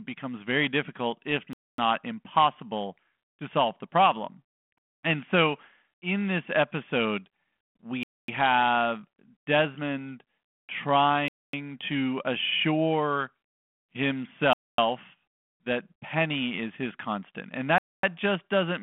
becomes very difficult, if not impossible, to solve the problem. And so in this episode, we have Desmond trying to assure himself that Penny is his constant. And that just doesn't